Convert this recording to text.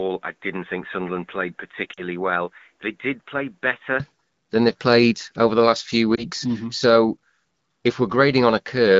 I didn't think Sunderland played particularly well. They did play better than they've played over the last few weeks. Mm-hmm. So, if we're grading on a curve